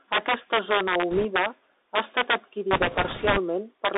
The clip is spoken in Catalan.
Aquesta zona humida ha estat adquirida parcialment per